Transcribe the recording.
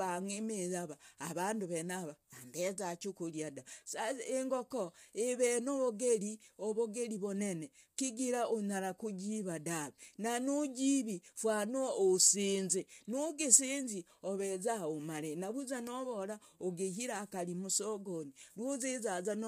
vangimii yava avandu venava vambeza ichukuria dah, sasa engoko eve novogeri vogeri vonene kijira unyara kujiva dave, na nujivi fwana usinzi, nugisinzi oveza umari navuza novora ugishira kari msogoni rwuzizaza